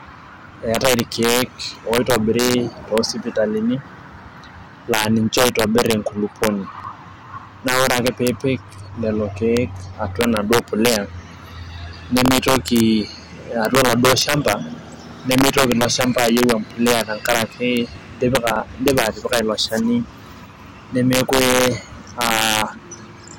eetae irkeek oitobiri, toosipitalini laa ninche oitobir enkulupuoni. naa ore ake pee ipik lelo keeku atua enaduoo puliya nemeitoki aata oladuoo shampa. nemeitoki, ilo shampa aitobiraki amu itipika ilo shani. nemeekure aa